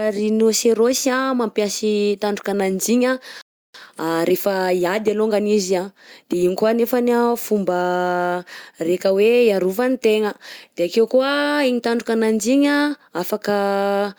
An, rhinocéros an mampiasy trandroka ananjy igny anh, rehefa hiady alongany izy anh de iny koa nefany anh fomba raika hoe hiarovan-tegna, de akeo koa igny tandroka ananjy igny anh afaka